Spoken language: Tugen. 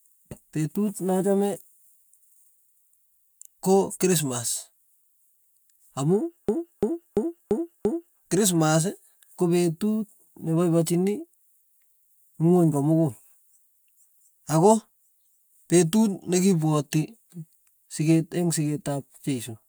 Petut nachame ko krismas, amu krismas ko petu nepaipachini ingweny komukul, ako petut nekipwati siket eng' siket ap cheiso.